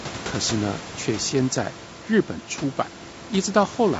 可是呢，却先在日本出版，一直到后